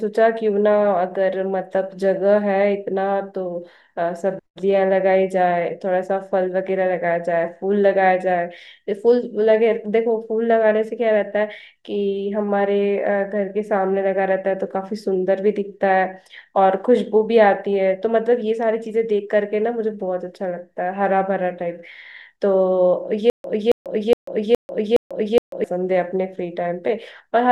सोचा क्यों ना अगर मतलब जगह है इतना तो सब्जियां लगाई जाए थोड़ा सा फल वगैरह लगाया जाए फूल लगाया जाए ये फूल लगे देखो फूल लगाने से क्या रहता है कि हमारे अ, घर के सामने लगा रहता है तो काफी सुंदर भी दिखता है और खुशबू भी आती है तो मतलब ये सारी चीजें देख करके ना मुझे बहुत अच्छा लगता है हरा भरा टाइप तो ये पसंद है अपने फ्री टाइम पे और